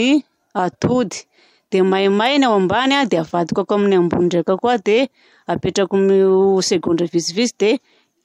ny atody dia maimay ny ao ambany dia havadiko amin'ny ambony ndraika koa dia apetrako segondra vitsivitsy dia